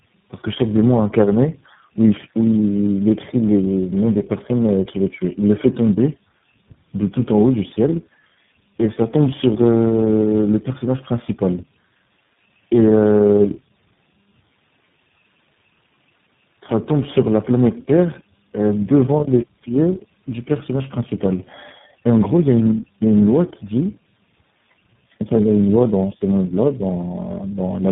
Parce que chaque démon a un carnet où il, f- où il écrit les noms des personnes euh, qu'il veut tuer. Il le fait tomber de tout en haut du ciel et ça tombe sur euh, le personnage principal. Et euh, Ça tombe sur la planète Terre euh, devant les pieds du personnage principal. Et en gros, il y a une, il y a une loi qui dit, enfin, il y a une loi dans ce monde-là, dans, dans